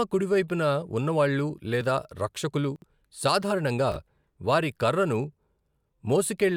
కుడి వైపున వున్నావాళ్ళు లేదా రక్షకులు సాధారణంగా వారి కర్రను మోసుకెళ్లే